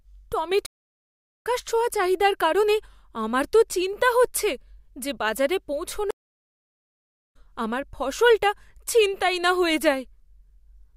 টমেটোর আকাশছোঁয়া চাহিদার কারণে আমার তো চিন্তা হচ্ছে যে বাজারে পৌঁছনোর আমার ফসলটা ছিনতাই না হয়ে যায়।